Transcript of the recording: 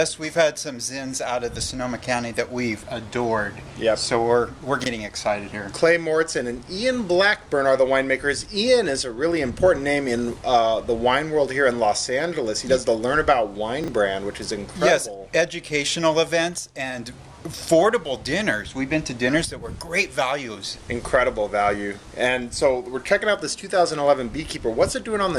this. We've had some zins out of the Sonoma County that we've adored. Yep. So we're we're getting excited here. Clay Mauritson and Ian Blackburn are the winemakers. Ian is a really important name in uh, the wine world here in Los Angeles. He does the Learn About Wine brand, which is incredible. Yes, educational events and affordable dinners. We've been to dinners that were great values. Incredible value. And so we're checking out this 2011 Beekeeper. What's it doing on the